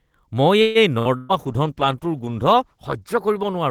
মই এই নৰ্দমা শোধন প্লাণ্টটোৰ গোন্ধ সহ্য কৰিব